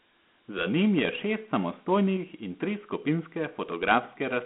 Za njim je šest samostojnih in tri skupinske fotografske